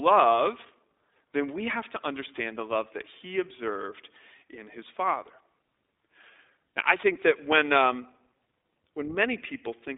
love, then we have to understand the love that he observed in his Father. Now, I think that when, um, when many people think